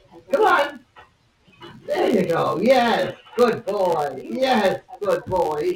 Come on. There you go. Yes. Good boy. Yes, good boy. He